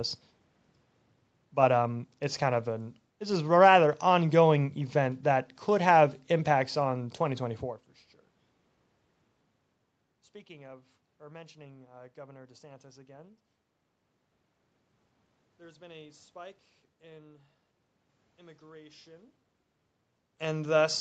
this. But um, it's kind of an this is a rather ongoing event that could have impacts on 2024 for sure. Speaking of or mentioning uh, Governor DeSantis again, there's been a spike in immigration, and thus,